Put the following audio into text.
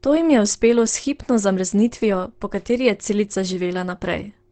To jim je uspelo s hipno zamrznitvijo, po kateri je celica živela naprej.